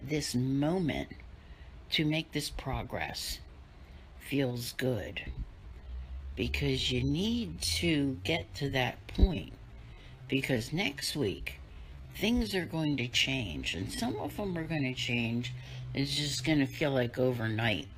this moment to make this progress feels good because you need to get to that point because next week things are going to change and some of them are going to change it's just going to feel like overnight